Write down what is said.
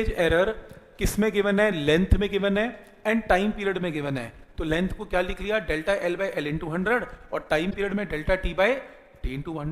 error किस में given है लेंथ में गिवन है एंड टाइम पीरियड में गिवन है तो लेंथ को क्या लिख लिया delta L by L two hundred और टाइम पीरियड में delta T by T to